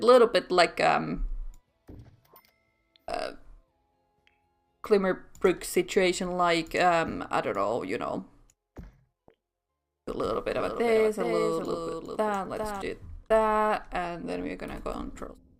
a little bit like um, uh, Glimmerbrook situation. Like um, I don't know, you know, a little bit about this, a little, little bit that. Let's do that, and then we're gonna go on Control